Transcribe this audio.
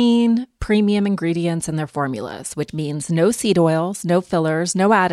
clean, premium ingredients in their formulas, which means no seed oils, no fillers, no